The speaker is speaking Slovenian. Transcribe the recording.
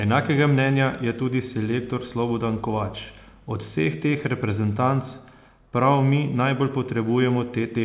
Enakega mnenja je tudi selektor Slobodan Kovač: "Od vseh teh reprezentanc prav mi najbolj potrebujemo te